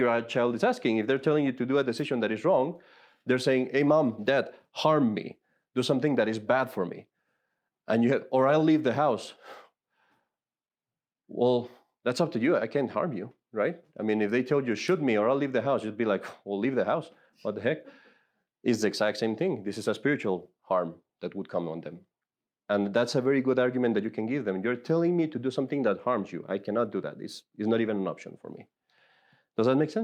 your uh, child is asking. If they're telling you to do a decision that is wrong, they're saying, hey, mom, dad, harm me. Do something that is bad for me. And you have, or I'll leave the house. Well, that's up to you. I can't harm you right? I mean, if they told you, shoot me or I'll leave the house, you'd be like, well, leave the house. What the heck? It's the exact same thing. This is a spiritual harm that would come on them. And that's a very good argument that you can give them. You're telling me to do something that harms you. I cannot do that. It's, it's not even an option for me. Does that make sense?